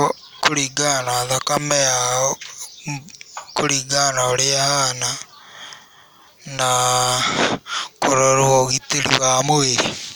kũringana na thakame yao, kũringana na ũrĩa ahana na kũrora ũgitĩrĩ wa mũĩrĩ.